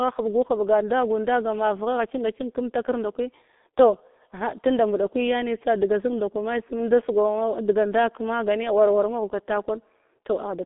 a hubgu hubga ndagu ndaga ma vegha a cinga cing kemtakr nda kwi toh gha tenda mbɗakuyirani tsa dega zig nda kwa ma’i tsum inda sugwa aa dega ndag ke maganiya wara wara mung aguya ta kwan